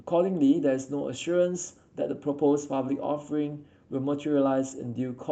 accordingly there is no assurance that the proposed public offering will materialise in due